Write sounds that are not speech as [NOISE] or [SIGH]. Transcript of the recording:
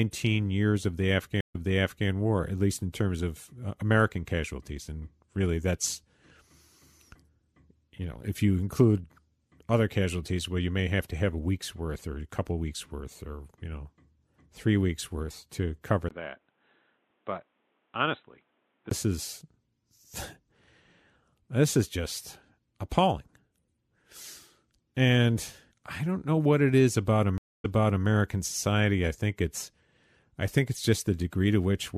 19 years of the Afghan war, at least in terms of uh, American casualties. And really, that's, you know, if you include other casualties well you may have to have a week's worth or a couple weeks worth or you know three weeks worth to cover that but honestly this is [LAUGHS] this is just appalling and i don't know what it is about american society i think it's i think it's just the degree to which